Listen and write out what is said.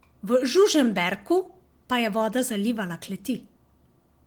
V Žužemberku pa je voda zalivala kleti.